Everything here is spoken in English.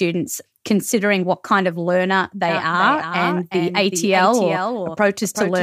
students, considering what kind of learner they are and the ATL or approaches to